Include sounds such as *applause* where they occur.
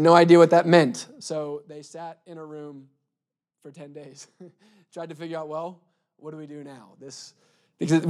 no idea what that meant. So they sat in a room for 10 days, *laughs* tried to figure out, well, what do we do now? This, because